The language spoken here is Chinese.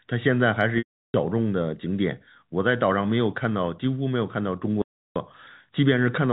它现在还是小众的景点。我在岛上没有看到，几乎没有看到中国客，即便是看到